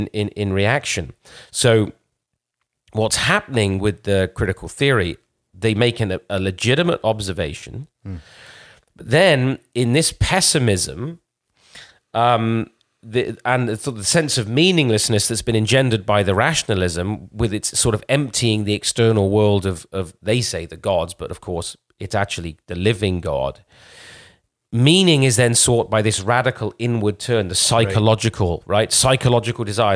in, in reaction. So what's happening with the critical theory they make an, a legitimate observation. Mm. Then, in this pessimism, um, the, and the, sense of meaninglessness that's been engendered by the rationalism, with its sort of emptying the external world of, of they say the gods, but of course it's actually the living God. Meaning is then sought by this radical inward turn, the psychological, right? right? Psychological desires,